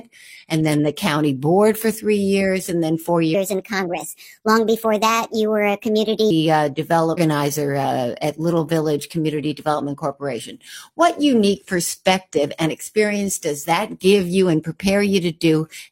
and then the county board for three years and then four years in Congress. Long before that, you were a community uh, development organizer uh, at Little Village Community Development Corporation. What unique perspective and experience does that give you and prepare you to do?